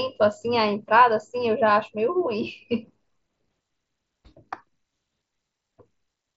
assim, a entrada, assim, eu já acho meio ruim.